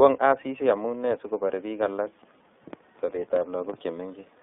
Asisi amune asikobarei bik alak sobetab lagok che mengech